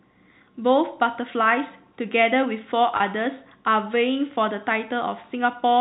both butterflies together with four others are vying for the title of Singapore's